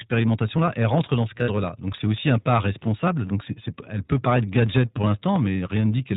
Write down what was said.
expérimentation-là, elle rentre dans ce cadre-là. Donc c'est aussi un pas responsable. Donc elle peut paraître gadget pour l'instant, mais rien ne dit qu'elle